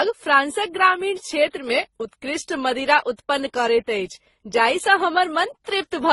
फ्राँसक ग्रामीण क्षेत्रमे उत्कृष्ट मदिरा उत्पन्न करैत अछि जाहिसँ हमर मन तृप्त